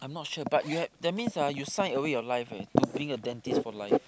I'm not sure but you have that means ah you sign away your life eh to being a dentist for life